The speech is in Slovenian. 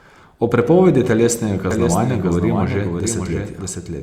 O prepovedi telesnega kaznovanja govorimo že desetletja.